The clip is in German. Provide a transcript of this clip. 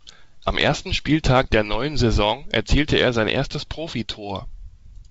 Am ersten Spieltag der neuen Saison erzielte er sein erstes Profitor.